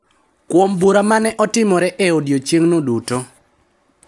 Kuom bura ma ne otimore e odiechieng’no duto